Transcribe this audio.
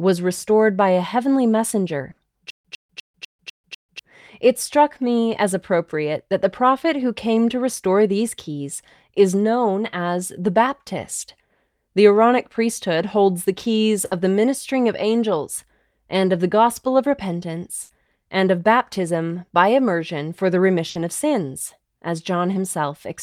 was restored by a heavenly messenger, it struck me as appropriate that the prophet who came to restore these keys is known as the Baptist. The Aaronic priesthood holds the keys of the ministering of angels, and of the gospel of repentance, and of baptism by immersion for the remission of sins, as John himself